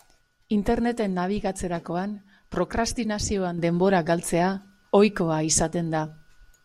Interneten nabigatzerakoan, prokrastinazioan denbora galtzea ohikoa izaten da.